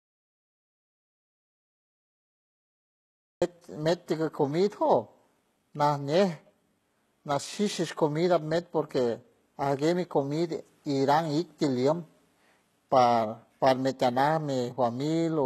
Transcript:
met met ti mi comid joo najñe nashishix comida met porque aguer mi comide iran itild tiliond par par mitiaran mi juamil o